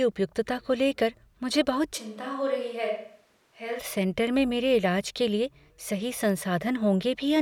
उपयुक्तता को ले कर मुझे बहुत चिंता हो रही है। हैल्थ सेंटर में मेरे इलाज के लिए सही संसाधन होंगे भी या